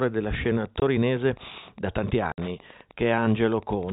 della scena torinese da tanti anni, che è Angelo Conto,